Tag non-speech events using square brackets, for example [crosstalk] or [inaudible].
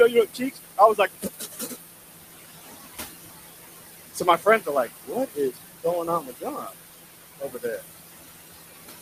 know, your cheeks. I was like, [laughs] So my friends are like, What is going on with John over there?